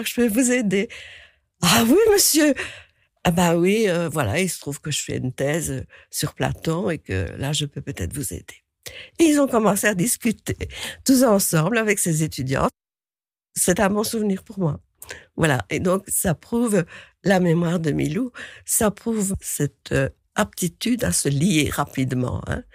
que je peux vous aider. Ah oui, monsieur. Ah ben oui, euh, voilà, il se trouve que je fais une thèse sur Platon et que là, je peux peut-être vous aider. Et ils ont commencé à discuter tous ensemble avec ses étudiantes c'est un bon souvenir pour moi. Voilà. Et donc, ça prouve la mémoire de Milou, ça prouve cette euh, aptitude à se lier rapidement. Hein.